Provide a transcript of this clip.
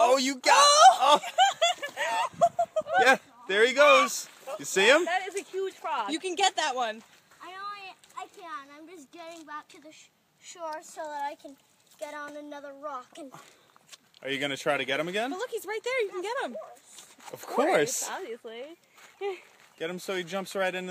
Oh, you got oh. oh. yeah, there he goes. You see him? That is a huge frog. You can get that one. I only, I can. I'm just getting back to the shore so that I can get on another rock. and. Are you going to try to get him again? But look, he's right there. You can get him. Of course. Of course. Obviously. get him so he jumps right into